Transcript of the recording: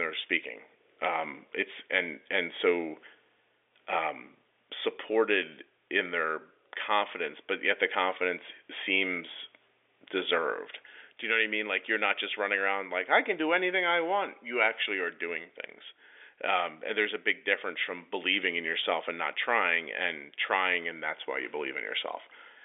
they're speaking. Um, it's and and so um, supported in their confidence, but yet the confidence seems deserved. Do you know what I mean? Like you're not just running around like I can do anything I want. You actually are doing things. Um, and there's a big difference from believing in yourself and not trying, and trying, and that's why you believe in yourself.